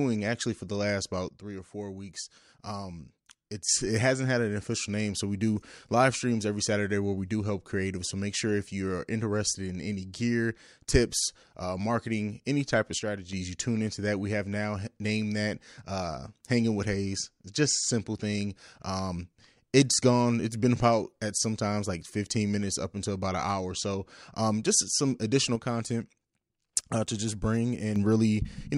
doing actually for the last about three or four weeks um, it's it hasn't had an official name so we do live streams every saturday where we do help creatives so make sure if you're interested in any gear tips uh, marketing any type of strategies you tune into that we have now named that uh, hanging with haize it's just a simple thing um, it's gone it's been about at sometimes like 15 minutes up until about an hour so um, just some additional content uh, to just bring and really, you